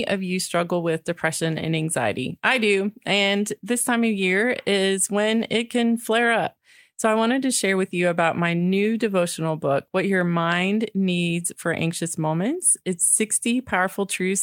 of you struggle with depression and anxiety. I do. And this time of year is when it can flare up. So I wanted to share with you about my new devotional book, What Your Mind Needs for Anxious Moments. It's 60 powerful truths